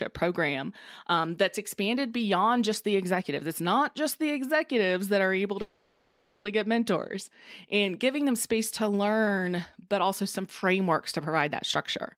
program um, that's expanded beyond just the executives. It's not just the executives that are able to get mentors and giving them space to learn, but also some frameworks to provide that structure.